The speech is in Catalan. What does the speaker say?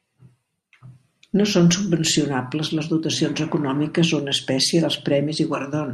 No són subvencionables les dotacions econòmiques o en espècie dels premis i guardons,